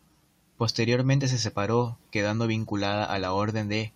Posteriormente se separó quedando vinculada a la Orden de